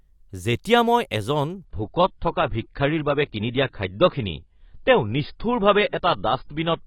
যেতিয়া মই এজন ভোকত থকা ভিক্ষাৰীৰ বাবে কিনি দিয়া খাদ্যখিনি তেওঁ নিষ্ঠুৰভাৱে এটা ডাষ্টবিনত